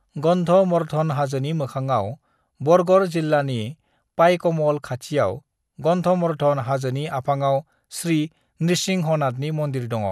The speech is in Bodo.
गन्धमर्धन हाजोनि मोखाङाव बरगर जिल्लानि पाइकमल खाथियाव गन्धमर्धन हाजोनि आफाङाव श्री नृसिंहनाथनि मन्दिर दङ।